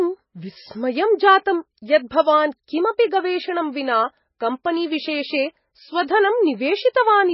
विस्मयं जातम् यत् भवान् किमपि गवेषणं विना कम्पनीविशेषे स्वधनं निवेशितवान्